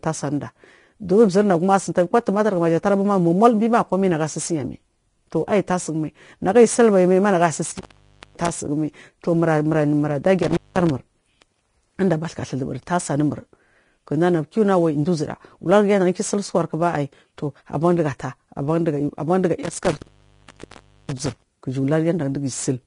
batasu amun da dunzir u nagu gum asir ta sumai kon tamatir kumai maja tarin mammol naga si sin yama toh ai tasu yimai tasa yimai tu mura dagi mur anda baska tuduburi tasu anu mur kinda anu a bur kiuna wai duzuda largu yadda gi ya sil usukwarku banai toh aban diga ata ban diga ayu aban digi kuju wu lar yadda daga sil.